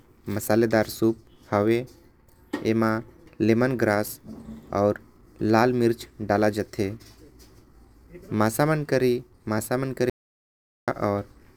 मसालेदार सूप होथे। मासामन करी